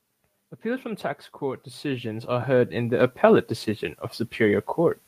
Appeals from Tax Court decisions are heard in the Appellate Division of Superior Court.